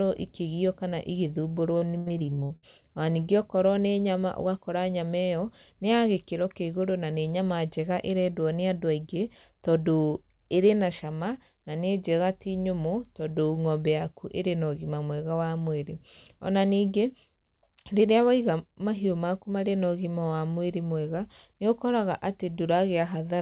ikĩgio kana igĩthumburwo nĩ mĩrimũ. Ona ningĩ okorwo nĩ nyama, ũgakora nyama ĩyo, nĩ ya gĩkĩro kĩa igũrũ na nĩ nyama njega ĩrendwo nĩ andũ aingĩ, tondũ ĩrĩ na cama, na nĩ njega ti nyũmũ, tondũ ng'ombe yaku ĩrĩ na ũgima mwega wa mwĩrĩ. Ona ningĩ, rĩrĩa waiga mahiũ maku marĩ na ũgima wa mwĩrĩ mwega, nĩ ũkoraga atĩ ndũragĩa hathara